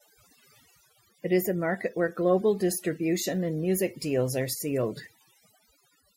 It is a market where global distribution and music deals are sealed.